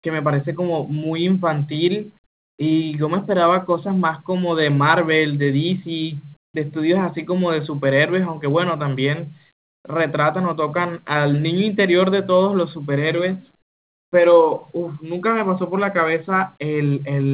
que me parece como muy infantil y yo me esperaba cosas más como de Marvel, de DC, de estudios así como de superhéroes, aunque bueno, también retratan o tocan al niño interior de todos los superhéroes, pero uf, nunca me pasó por la cabeza el,